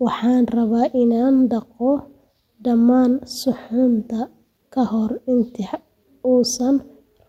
Waxaan rabaa in aan dhaqo dhammaan suxuunta ka hor inta uusan